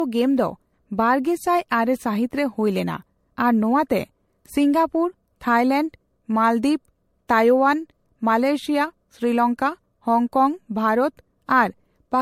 ᱜᱮᱢ ᱫᱚ ᱵᱟᱨᱜᱮᱥᱟᱭ ᱟᱨᱮ ᱥᱟᱹᱦᱤᱛᱨᱮ ᱦᱳᱭ ᱞᱮᱱᱟ ᱟᱨ ᱱᱚᱣᱟᱛᱮ Singapore, Thailand, Maldives, Taiwan, Malaysia, Sri Lanka, Hong Kong, Bharat ᱟᱨ